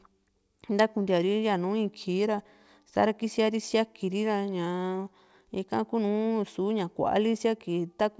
ntakuntía ri yanu in kii ra sa+ ra kisiaari síakiri ra ñaa ika kunu in suña kuali síaakiri taku